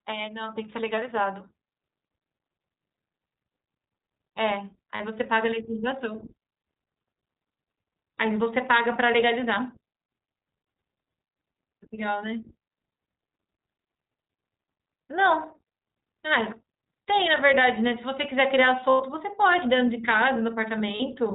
é, não, tem que ser legalizado. É, aí você paga a legalização. Aí você paga pra legalizar. Legal, né? Não. Ah, tem, na verdade, né? Se você quiser criar solto, você pode, dentro de casa, no apartamento.